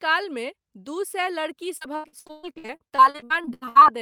कालमे दू सए लड़कीसभक इस्कूलकेँ तालिबान ढहा